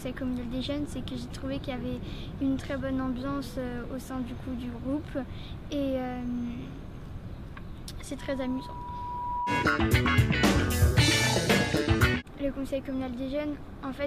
communal des jeunes, c'est que j'ai trouvé qu'il y avait une très bonne ambiance au sein du groupe et c'est très amusant le conseil communal des jeunes, en fait,